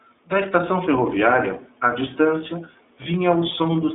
Da estação ferroviária, à distância, vinha o som dos